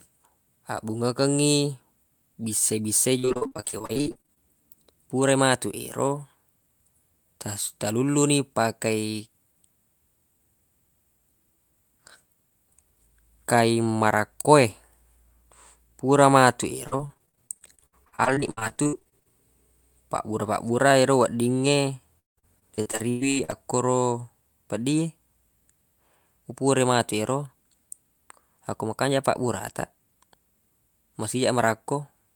abbungekengngi bissai-bissai joloq pake wai purai matu yero tas- talullu ni pakei kain marakkoe purai matu ero ala ni matu pabbura-fabbura ero weddingnge iteriwi akkoro peddi e ko pura matu ero akko makanjaq pabbura taq masigaq marakko